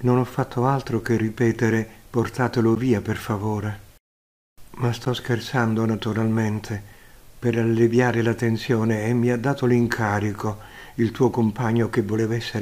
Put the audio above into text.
Non ho fatto altro che ripetere portatelo via per favore. Ma sto scherzando naturalmente per alleviare la tensione e eh, mi ha dato l'incarico il tuo compagno che voleva essere